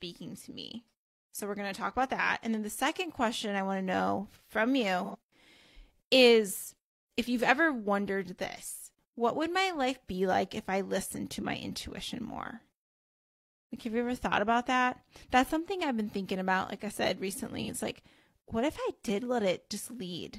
speaking to me? So, we're going to talk about that. And then the second question I want to know from you is if you've ever wondered this, what would my life be like if I listened to my intuition more? Like, have you ever thought about that? That's something I've been thinking about, like I said recently. It's like, what if I did let it just lead